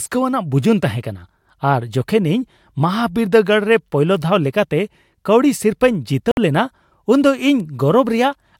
ᱨᱟᱹᱥᱠᱟᱹᱣᱟᱱᱟᱜ ᱵᱩᱡᱩᱱ ᱛᱟᱦᱮᱸ ᱠᱟᱱᱟ ᱟᱨ ᱡᱚᱠᱷᱚᱱ ᱤᱧ ᱢᱟᱦᱟᱵᱤᱨᱫᱟᱹᱜᱟᱲ ᱨᱮ ᱯᱳᱭᱞᱳ ᱫᱷᱟᱣ ᱞᱮᱠᱟᱛᱮ ᱠᱟᱹᱣᱰᱤ ᱥᱤᱨᱯᱟᱹᱧ ᱡᱤᱛᱟᱹᱣ ᱞᱮᱱᱟ ᱩᱱᱫᱚ ᱤᱧ ᱜᱚᱨᱚᱵᱽ ᱨᱮᱭᱟᱜ